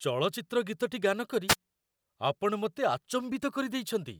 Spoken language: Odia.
ଚଳଚ୍ଚିତ୍ର ଗୀତଟି ଗାନ କରି ଆପଣ ମୋତେ ଆଚମ୍ବିତ କରିଦେଇଛନ୍ତି!